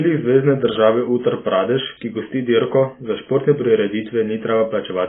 zvezne države Utar Pradeš, ki gosti dirko, za športne prireditve ni treba plačevati